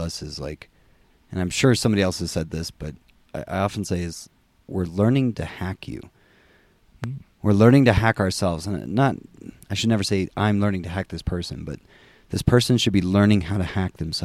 us is like, and I'm sure somebody else has said this, but I, I often say is we're learning to hack you. Mm. We're learning to hack ourselves, and not I should never say I'm learning to hack this person, but this person should be learning how to hack themselves.